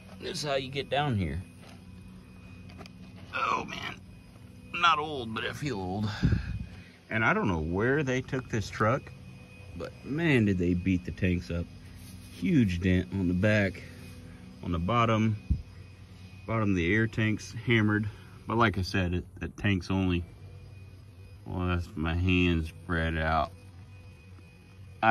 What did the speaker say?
This is how you get down here. Oh, man. not old, but I feel old. And I don't know where they took this truck, but man, did they beat the tanks up. Huge dent on the back, on the bottom, bottom of the air tanks hammered. But like I said, it, that tank's only, well, that's my hand spread out.